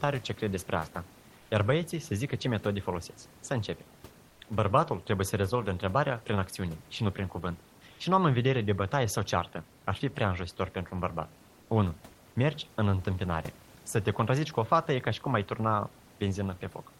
ce cred despre asta, iar băieții să zică ce metode folosesc. Să începem. Bărbatul trebuie să rezolve întrebarea prin acțiune și nu prin cuvânt. Și nu am în vedere de bătaie sau ceartă. Ar fi prea înjositor pentru un bărbat. 1. Mergi în întâmpinare. Să te contrazici cu o fată e ca și cum ai turna benzină pe foc.